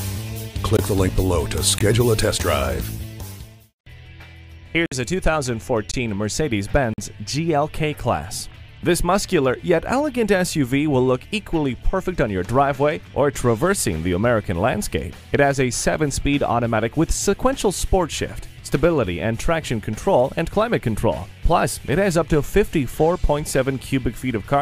Click the link below to schedule a test drive. Here's a 2014 Mercedes-Benz GLK class. This muscular yet elegant SUV will look equally perfect on your driveway or traversing the American landscape. It has a 7-speed automatic with sequential sport shift, stability and traction control and climate control. Plus, it has up to 54.7 cubic feet of